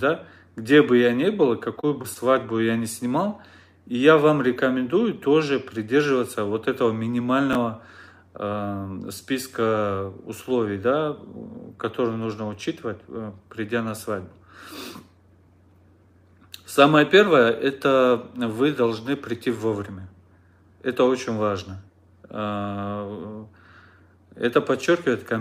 да, где бы я ни был, какую бы свадьбу я ни снимал, и я вам рекомендую тоже придерживаться вот этого минимального э, списка условий, да, которые нужно учитывать, э, придя на свадьбу. Самое первое, это вы должны прийти вовремя. Это очень важно. А, это подчеркивает